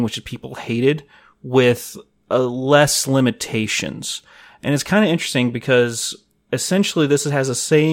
which people hated, with uh, less limitations, and it's kind of interesting because essentially this has the same